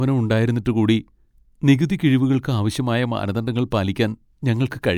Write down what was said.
ഉണ്ടായിരുന്നിട്ടു കൂടി , നികുതി കിഴിവുകൾക്ക് ആവശ്യമായ മാനദണ്ഡങ്ങൾ പാലിക്കാൻ ഞങ്ങൾക്ക്